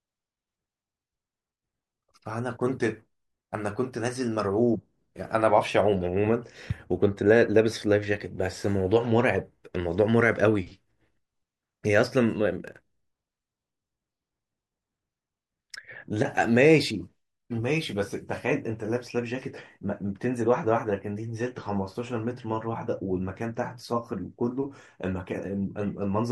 فانا كنت انا كنت نازل مرعوب يعني انا ما بعرفش اعوم عموما وكنت لا- لابس في لايف جاكيت بس الموضوع مرعب الموضوع مرعب قوي هي اصلا م- لا ماشي ماشي بس تخيل انت لابس لايف جاكيت ما- بتنزل واحده واحده لكن دي نزلت 15 متر مره واحده والمكان تحت صاخر وكله المكان الم- المنظر